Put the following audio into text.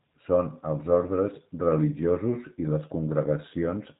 són els ordes religiosos i les congregacions